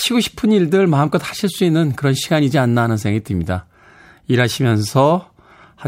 하시고 싶은 일들 마음껏 하실 수 있는 그런 시간이지 않나 하는 생각이 듭니다. 일하시면서